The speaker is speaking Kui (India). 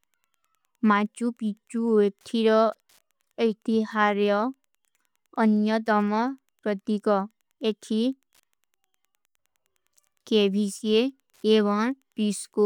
Machu Picchu ଵେପ୍ଥିର ଏଠୀ ହାରିଯା, ଅନ୍ଯା ଦମା ପ୍ରତିକା ଏଠୀ କେ ଭୀଶେ ଏବଂଗ ବିଶକୋ